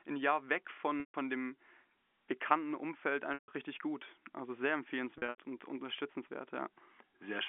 ein Jahr weg von, von dem bekannten Umfeld einfach richtig gut. Also sehr empfehlenswert und unterstützenswert, ja. Sehr